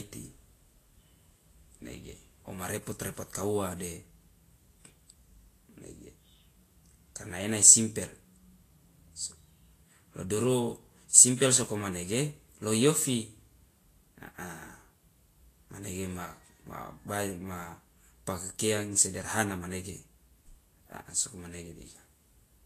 itaiti manege woma repot repot kauwa de manege karna ena isimpel lo duru simpel sokomanege lo iofi a manege ma pakeang sederhana manege a somomanege dika.